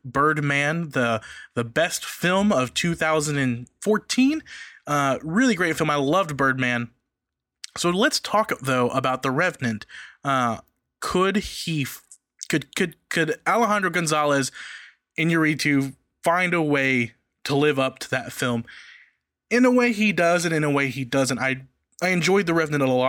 Birdman, the the best film of 2014. Uh, really great film. I loved Birdman. So let's talk though about The Revenant. Uh, could he? Could could could Alejandro Gonzalez Inarritu find a way to live up to that film? In a way, he does, and in a way, he doesn't. I I enjoyed The Revenant a